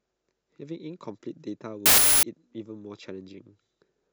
having incomplete data will make IT even more challenging